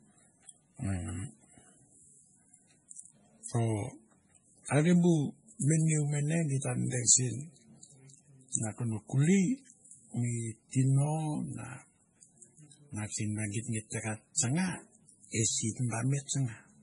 a ah so ka e bu benngeu mene geit ta deng sen na kono kuli mi tino na ma sen va e geit, geit kap tsanga, ese ta ba me tsanga?